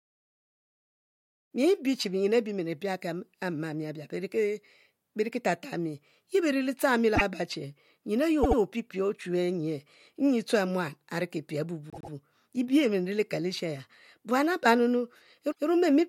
che awo yinu? Mbi che binyen abi nripieke ama mi birikatata mi, yi biri li tchang mi laba che, oyin ayi opipie ochu nye, bimalo bi chu bitabo whe bi mi nrilikel li she ayi buan leba nunu, e'mme he